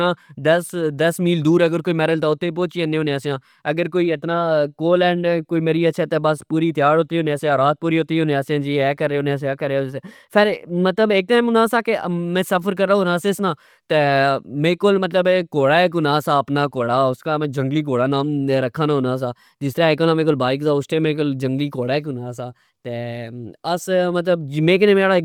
دس میل دور مرہ تہ اتھہ وی پوچی جچھنے سیا ا.گر کوئی اتنا کول اینڈ مرہ تہ بس پوری دیاڑ رات اتھہ ہونے سیا جی اے کریو اہہ کریو فر اک ٹئم ہونا سا کہ میں سفر کرنا ہونا سیس نا میرے کول کوڑا اک ہونا سا اپنا اپنا کوڑا اسنا نا میں جنگلی کوڑا رکھا ہونا سا .جس ٹئم اسرہ میرے کول بائک آ اس ٹئم میرے کول جنگلی کوڑا ہونا سا تہ آس میرا